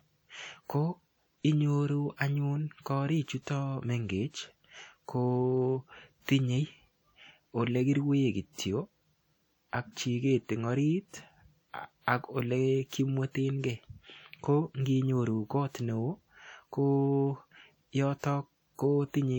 ko inyoru anyun korik chuto mengech ko tinyei olekirue kityo ak chiket ing orit ak ole kimwetenke ko nginyoru koot neo ko yoto ko kotinyei